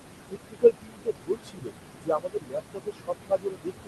Technical team তো বলছিল যে আমাদের ল্যাপটপের সব কাজ ওরা দেখতে পায়।